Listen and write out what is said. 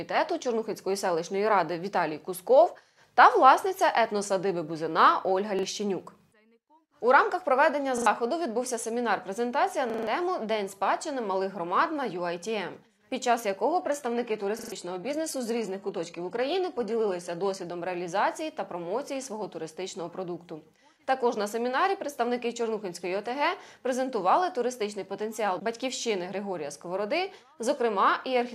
комітету Чорнухицької селищної ради Віталій Кусков та власниця етносадиби Бузина Ольга Ліщенюк. У рамках проведення заходу відбувся семінар-презентація на тему День спадщини малих громад на UITM» під час якого представники туристичного бізнесу з різних куточків України поділилися досвідом реалізації та промоції свого туристичного продукту. Також на семінарі представники Чорнухинської ОТГ презентували туристичний потенціал батьківщини Григорія Сковороди, зокрема і